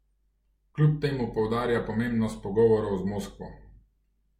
Kljub temu poudarja pomembnost pogovorov z Moskvo.